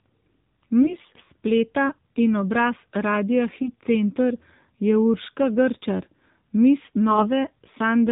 Miss spleta in obraz Radia Hit Center je Urška Grčar, miss Nove Sandra